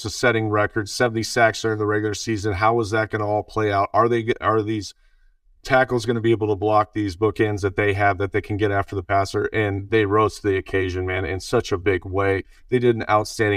to setting records, 70 sacks during the regular season. How is that going to all play out? Are they are these tackle is going to be able to block these bookends that they have that they can get after the passer, and they rose to the occasion, man, in such a big way. They did an outstanding